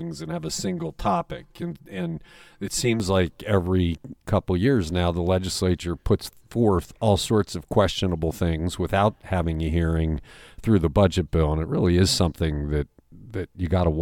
and have a single topic. And, and it seems like every couple years now, the legislature puts forth all sorts of questionable things without having a hearing through the budget bill. And it really is something that, that you got to